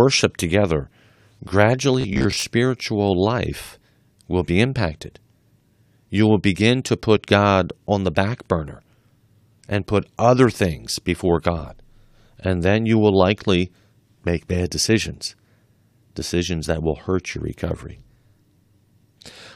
worship together, gradually your spiritual life will be impacted. You will begin to put God on the back burner and put other things before God and then you will likely make bad decisions, decisions that will hurt your recovery.